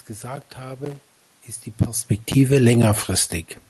gesagt habe, ist die Perspektive längerfristig.